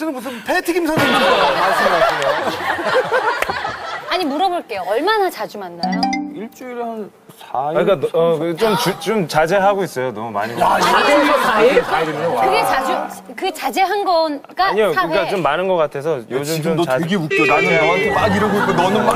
무슨 패트김 선생님처럼 말씀하시네요. 아니 물어볼게요. 얼마나 자주 만나요? 일주일에 한 4일. 아, 그러니까 너, 어, 그 좀, 주, 자제하고 있어요. 너무 많이. 와, 일주일에 4일? 4일이면 와. 그게 자주 그 자제한 건가? 아니요. 사회. 그러니까 좀 많은 것 같아서 요즘 지금 너 자... 되게 웃겨. 나는 너한테 막 이러고 있고 너는 막